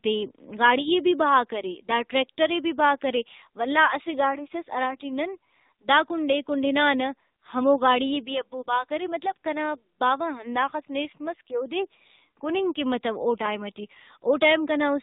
گاڈی ئے بھی بہا کرے دا ٹریکٹر ئے بھی بہا کرے ولدا اسہ گاڈیس اس ہرا ٹی نن دا کنڈ اے کنڈ ہنانہ ہمو گاڈی ئے بھی ابوبہا کرے مطلب کنا باوہ ہنداخس نیست مس کہ اودے کُننگ کہ متو او ٹائم ٹی ۔او ٹائم کنا